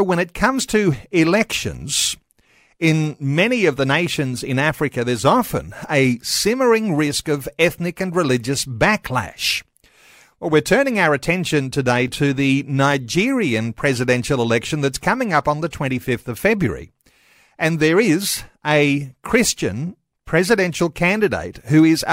when it comes to elections, in many of the nations in Africa, there's often a simmering risk of ethnic and religious backlash. Well, we're turning our attention today to the Nigerian presidential election that's coming up on the 25th of February. And there is a Christian presidential candidate who is